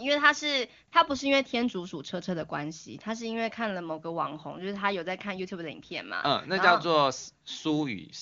因为他是他不是因为天竺鼠车车的关系，他是因为看了某个网红，就是他有在看 YouTube 的影片嘛，嗯，那叫做。苏雨